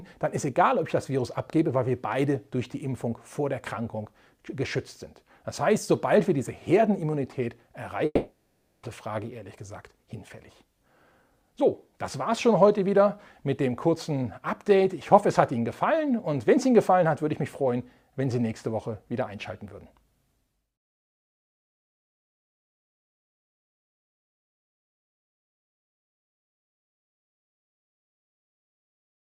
Dann ist egal, ob ich das Virus abgebe, weil wir beide durch die Impfung vor der Krankung geschützt sind. Das heißt, sobald wir diese Herdenimmunität erreicht diese Frage ehrlich gesagt hinfällig. So, das war's schon heute wieder mit dem kurzen Update. Ich hoffe, es hat Ihnen gefallen und wenn es Ihnen gefallen hat, würde ich mich freuen, wenn Sie nächste Woche wieder einschalten würden.